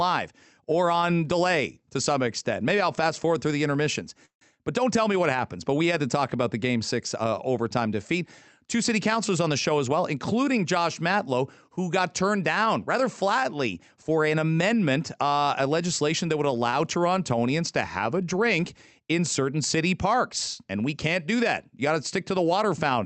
live or on delay to some extent. Maybe I'll fast forward through the intermissions, but don't tell me what happens. But we had to talk about the game six uh, overtime defeat two city councilors on the show as well, including Josh Matlow, who got turned down rather flatly for an amendment, uh, a legislation that would allow Torontonians to have a drink in certain city parks. And we can't do that. You got to stick to the water fountain